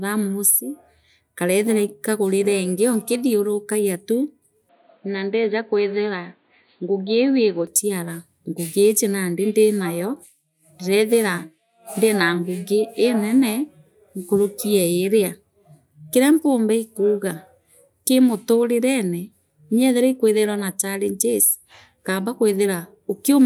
thamosi kareethirea ii kaagujaree ingi ootithu rukagia tu na ndeja kwithira ngugi iu igachiara ngugiiji nandi ndinayo ndirenethira ndina ngugi inene nkaruki ee iria kiria mpumbaaikuga kii muturirene nyeethira ikwithaira na challenges Kaaba kwithira